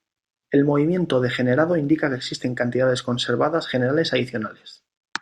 El movimiento degenerado indica que existen cantidades conservadas generales adicionales.